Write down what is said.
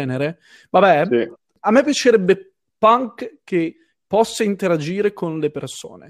genere. Vabbè, sì. a me piacerebbe Punk che possa interagire con le persone.